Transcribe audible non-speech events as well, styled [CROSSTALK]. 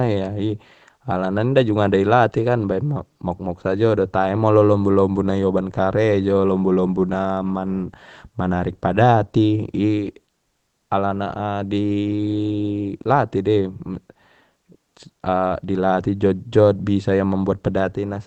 ia i alana nda jung ada i latih kan baen na momok sajo do tai molo lombu lombu na ioban karejo lombu lombu na man manarik padati i, alana adi [HESITATION] i latih dei, di latih jot jot bisa ia mambuat padati na